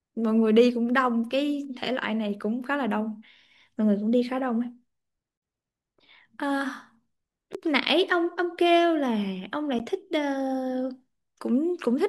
mọi người đi cũng đông cái thể loại này cũng khá là đông mọi người cũng đi khá đông ấy Ờ, lúc nãy ông ông kêu là ông lại thích ờ, cũng cũng thích